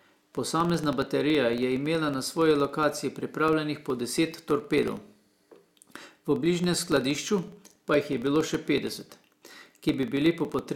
Posamezna baterija je imela na svoji lokaciji pripravljenih po deset torpedov, v bližnjem skladišču pa jih je bilo še petdeset, ki bi bili po